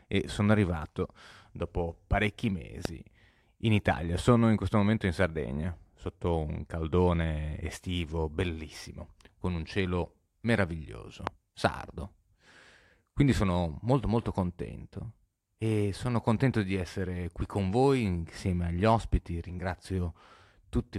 e sono arrivato dopo parecchi mesi in Italia. Sono in questo momento in Sardegna, sotto un caldone estivo bellissimo, con un cielo meraviglioso, sardo. Quindi sono molto molto contento e sono contento di essere qui con voi insieme agli ospiti, ringrazio tutti